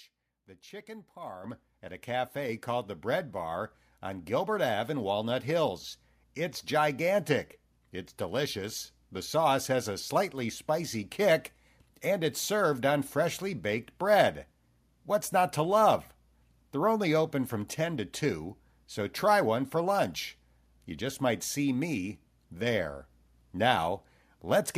the chicken parm at a cafe called the Bread Bar on Gilbert Ave in Walnut Hills. It's gigantic. It's delicious. The sauce has a slightly spicy kick, and it's served on freshly baked bread. What's not to love? They're only open from 10 to 2, so try one for lunch. You just might see me there. Now, let's